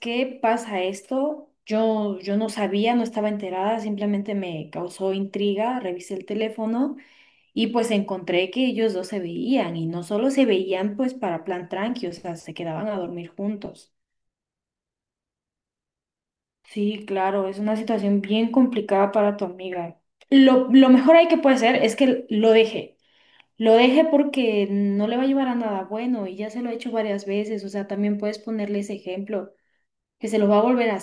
qué pasa esto? Yo, yo no sabía, no estaba enterada, simplemente me causó intriga, revisé el teléfono y pues encontré que ellos dos se veían y no solo se veían pues para plan tranqui, o sea, se quedaban a dormir juntos. Sí, claro, es una situación bien complicada para tu amiga. Lo, lo mejor ahí que puede hacer es que lo deje. Lo deje porque no le va a llevar a nada bueno y ya se lo he hecho varias veces, o sea, también puedes ponerle ese ejemplo, que se lo va a volver a